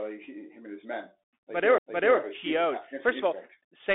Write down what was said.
So he, him and his men. Like but they, were po First of all, same